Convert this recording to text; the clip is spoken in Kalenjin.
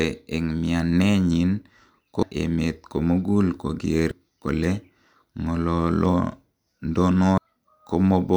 en mianeyin emet komugul kogeer kole ngolondonot komubo